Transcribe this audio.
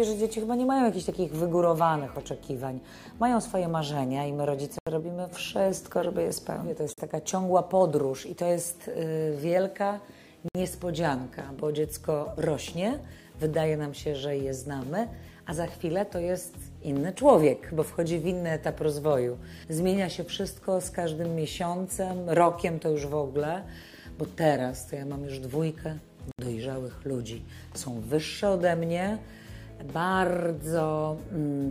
że dzieci chyba nie mają jakichś takich wygórowanych oczekiwań. Mają swoje marzenia i my rodzice robimy wszystko, żeby je spełnić. To jest taka ciągła podróż i to jest y, wielka niespodzianka, bo dziecko rośnie, wydaje nam się, że je znamy, a za chwilę to jest inny człowiek, bo wchodzi w inny etap rozwoju. Zmienia się wszystko z każdym miesiącem, rokiem to już w ogóle, bo teraz to ja mam już dwójkę, dojrzałych ludzi. Są wyższe ode mnie, bardzo mm,